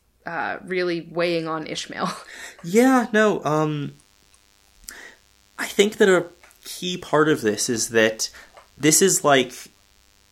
uh really weighing on Ishmael. yeah, no, um I think that a key part of this is that this is like